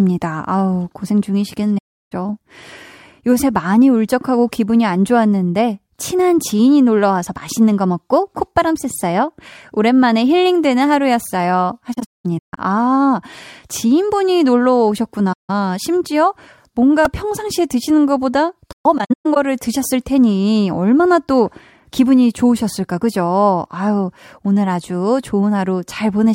군인입니다. 아우, 고생 중이시겠네요. 그죠? 요새 많이 울적하고 기분이 안 좋았는데 친한 지인이 놀러와서 맛있는 거 먹고 콧바람 쐈어요. 오랜만에 힐링되는 하루였어요. 하셨습니다. 아, 지인분이 놀러 오셨구나. 심지어 뭔가 평상시에 드시는 것보다 더 맛난 거를 드셨을 테니 얼마나 또 기분이 좋으셨을까, 그죠? 아유, 오늘 아주 좋은 하루 잘 보내신